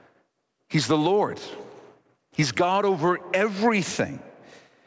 He's the Lord, He's God over everything.